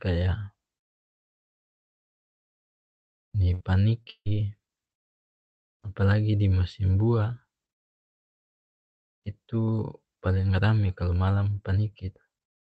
kaya ni paniki apalagi dimusim buah itu paleng rame kalu malam paniki itu